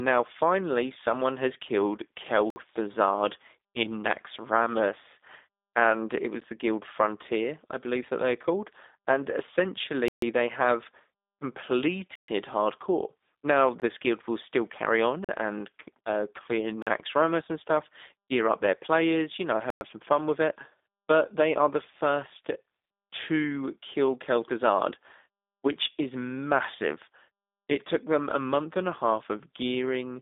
now finally, someone has killed Kel'Thuzad in Naxxramas, And it was the Guild Frontier, I believe that they're called. And essentially, they have completed hardcore. Now, this guild will still carry on and uh, clear Naxxramas and stuff, gear up their players, you know, have some fun with it. But they are the first to kill Kel'Thuzad which is massive. It took them a month and a half of gearing